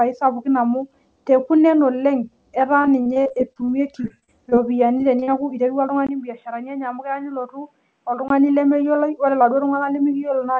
sapuki amu te kunen etumi ropiyiani amu keya nelotu oltungani lemeyioloi ore laduoo tunganak lemiyiolo naa